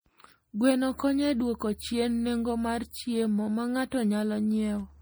Gweno konyo e dwoko chien nengo mar chiemo ma ng'ato nyalo nyiewo.